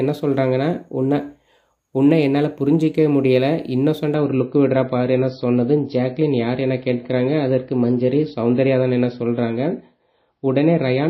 என்ன சொல்கிறாங்கன்னா உன்னை உன்னை என்னால் புரிஞ்சிக்கவே முடியலை இன்னசெண்டாக ஒரு லுக்கு விடுறா பாரு என்ன சொன்னதும் ஜாக்லின் யார் என கேட்குறாங்க அதற்கு மஞ்சரி சௌந்தர்யா தான் என்ன சொல்கிறாங்க உடனே ரயான்